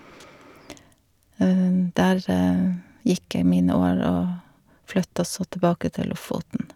Der gikk jeg mine år og flytta så tilbake til Lofoten.